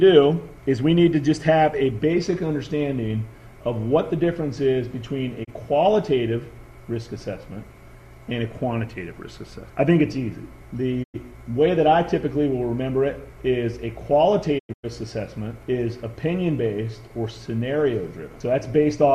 do is we need to just have a basic understanding of what the difference is between a qualitative risk assessment and a quantitative risk assessment. I think it's easy. The way that I typically will remember it is a qualitative risk assessment is opinion based or scenario driven. So that's based off